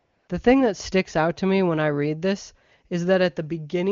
The thing that sticks out to me when I read this is that at the beginning